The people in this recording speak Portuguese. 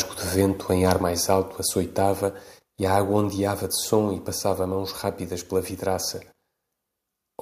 de vento em ar mais alto açoitava e a água ondeava de som e passava mãos rápidas pela vidraça.